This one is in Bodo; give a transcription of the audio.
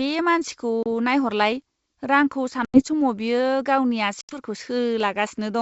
बे मानसिखौ नायहरलाय! रांखौ सान्नाय समाव बियो गावनि आसिफोरखौ सोलागासिनो दं।